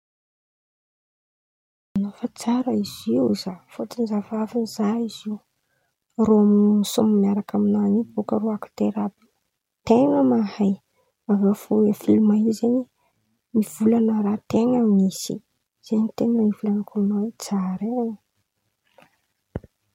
tamin̈ao fa tsara izy io ho zaho fôtiny zaho efa avy nizaha izy io. Irô misôma miaraka amin̈any io bôka irô akitera àby ten̈a mahay avy eo fo filima io zen̈y mivolan̈a raha ten̈a misy, zen̈y ten̈a ivolan̈ako amin̈ao oe tsara e!